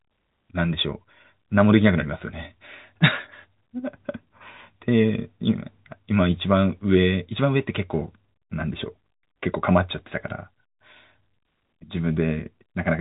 なんでしょう。何もできなくなりますよね。で、今、今一番上、一番上って結構、なんでしょう。結構構っちゃってたから、自分でなかなか